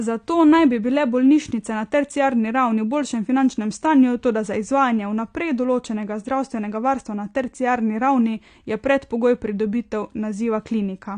Zato naj bi bile bolnišnice na terciarni ravni v boljšem finančnem stanju, toda za izvajanje vnaprej določenega zdravstvenega varstva na terciarni ravni je predpogoj pridobitev naziva klinika.